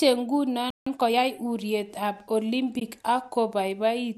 nguno koay uryet ab olimpik ak kokobaibaitu